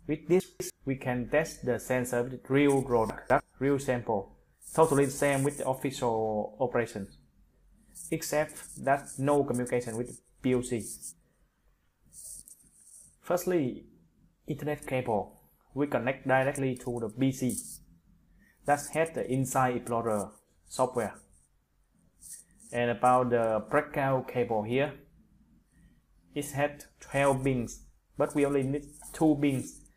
With this, we can test the sensor with real product, real sample, totally same with the official operations, except that no communication with PLC. Firstly, Ethernet cable. We connect directly to the PC. That's has the In-Sight Explorer software. And about the breakout cable here, it had 12 pins, but we only need two pins,